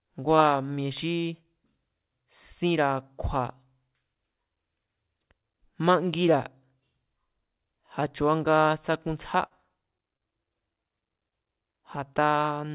ngua̱ mi̱e̱ xi sinra̱ kju̱a̱mangira̱ a̱chu̱a nga sangunsjá, a̱taa